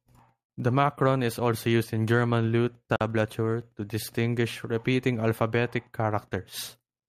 The macron is also used in German lute tablature to distinguish repeating alphabetic characters.